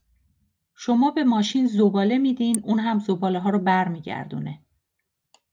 شما به ماشین زباله میدین، اون هم زبالهها رو برمیگردونه!